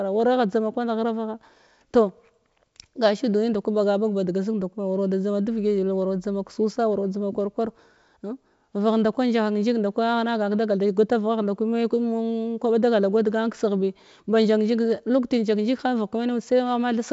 agha dzama kwan ghrava ghatoh gashi duni ndaku ɓaga ba dega zig wqar-war wara wa dzama kawar war vegh nda kwa njahah hjig nda kwaagha na gan kedagal da gata veghagh nda kwi ma’i nen kwaɓa degal da gwad gan kedegh bi ba njanjig lukti njanjig ha vegh kemena mud sa i magha mathai